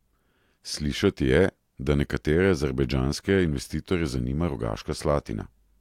Slišati je, da nekatere azerbajdžanske investitorje zanima Rogaška Slatina?